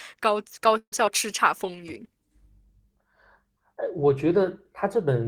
高高校叱咤风云？哎，我觉得他这本